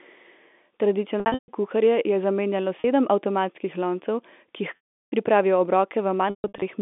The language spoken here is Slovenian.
Tradicionalne kuharje je zamenjalo sedem avtomatskih loncev, ki pripravijo obroke v manj kot treh